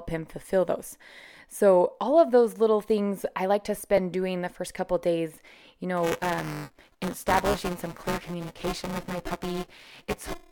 him fulfill those. So, all of those little things I like to spend doing the first couple days, you know, um, establishing some clear communication with my puppy. It's